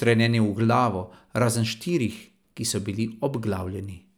ustreljeni v glavo, razen štirih, ki so bili obglavljeni.